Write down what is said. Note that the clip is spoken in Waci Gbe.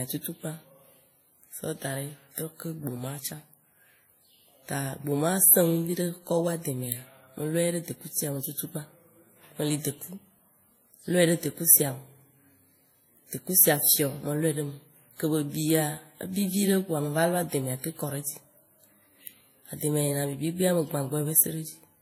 tutugbã sɔ da ɖe trɔ ke gbɔma tsã. Ta gboma sẽŋ vikɔ wu ademea, melɔ eya ɖe dekusia me tutubã, meli deku, lɔe ɖe deku sia me, dekusia fiɔ melɔɛ ɖe me. Ke be bia, bi viɖe kpoa, me va lɔ ademe keŋ kɔ ɖe edzi, ademea yina bibigbea megbã gbɔyebese ɖe dzi,